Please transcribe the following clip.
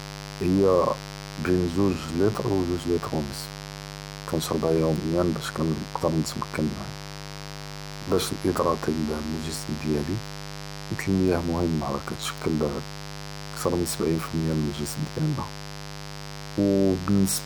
היא בין זוג ליטר וזוג ו ניספ, כנעשרבה יום יומא באש כנבקע ממתקן, באש נדרתי אלג’סם דיאלי, מיתל אלמא מ’לום כאתשכ’ל כתר מן שבעין פ המיה מן אלג’סם דיאלנא, ו בניסבה